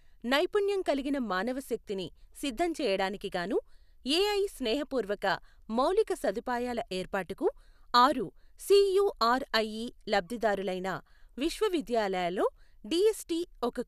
నైపుణ్యం కలిగిన మానవ శక్తిని సిద్ధం చేయడానికి గాను ఏఐ స్నేహపూర్వక మౌలిక సదుపాయాల ఏర్పాటుకు ఆరు సీయుఆర్ఐఈ లబ్ధిదారులైన విశ్వవిద్యాలయాలలో డీఎస్టీ ఒక